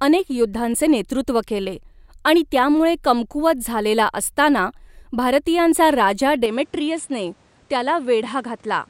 अनेक युद्धांचे नेतृत्व केले आणि, त्यामुळे कमकुवत झालेला असताना, भारतीयांचा राजा डेमेट्रियसने त्याला वेढा घातला.